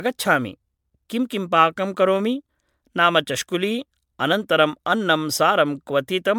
आगच्छामि, किं किं पाकं करोमि? नाम चष्कुली, अनन्तरम् अन्नं सारं क्वथितम्